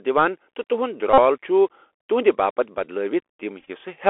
دِوان تہٕ تُہنٛد درٛال چھُ تُہنٛدِ باپتھ بدلٲوِتھ تِم حصہٕ